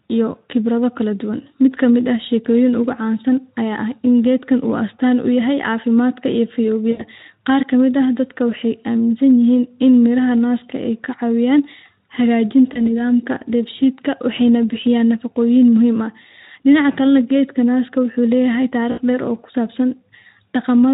iyo khibrada kaladuwan, mid kamid ah shekoyin ugucansan ayaa ah in gedkan uu astan uyahay cafimadka iyo fiyowida, qar kamid ah dadka waxay aminsanyihin in miraha naska ay kacawiyan hagajinta nadamka defshidka, waxey na bixiyan nafaqoyin muhim ah . Dinaca kale nah gedka naska wuxu leyahay tariq dher oo kusabsan daqamadha